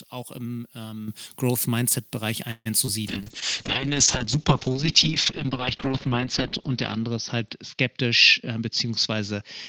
auch im ähm, Growth Mindset Bereich einzusiedeln. Der eine ist halt super positiv im Bereich Growth Mindset und der andere ist halt skeptisch äh, beziehungsweise